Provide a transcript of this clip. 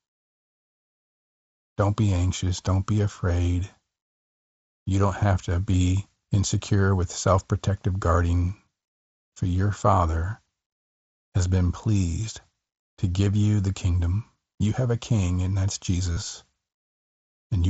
Don't be anxious, don't be afraid. You don't have to be insecure with self protective guarding, for your Father has been pleased to give you the kingdom. You have a king, and that's Jesus, and